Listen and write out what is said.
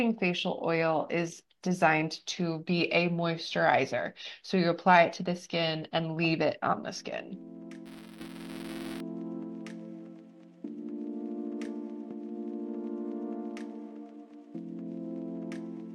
facial oil is designed to be a moisturizer, so you apply it to the skin and leave it on the skin.